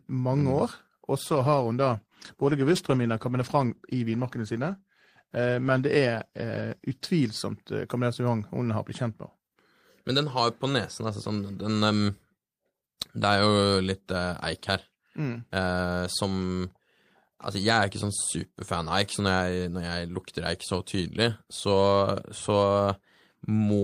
mange mm. år. Og så har hun da både Gewürztraminer og Cabernet Franc i vinmarkene sine. Eh, men det er eh, utvilsomt Cabernet Sauvignon hun har blitt kjent med. Men den har jo på nesen altså sånn den, um, Det er jo litt uh, eik her. Mm. Uh, som Altså, jeg er ikke sånn superfan av eik, så når jeg, når jeg lukter eik så tydelig, så, så må